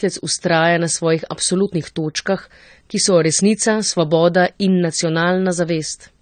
mislec vztraja na svojih absolutnih točkah, ki so resnica, svoboda in nacionalna zavest.